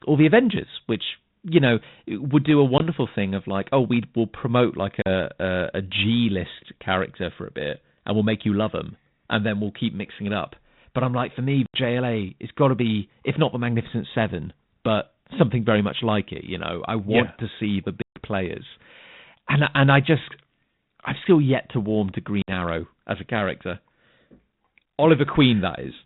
or the Avengers, which you know would do a wonderful thing of like, oh, we will promote like a, a, a G list character for a bit, and we'll make you love them, and then we'll keep mixing it up. But I'm like, for me, the JLA, it's got to be, if not the Magnificent Seven, but something very much like it. You know, I want yeah. to see the big players, and and I just, I've still yet to warm to Green Arrow as a character. Oliver Queen, that is.